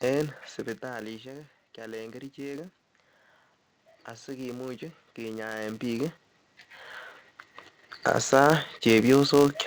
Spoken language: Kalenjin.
en sipitalisiek kealen kerichek asikimuch kinyaen biik hasa chepyosok